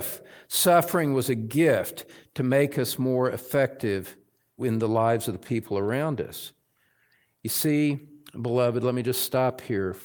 suffering was a gift to make us more effective in the lives of the people around us? You see, beloved, let me just stop here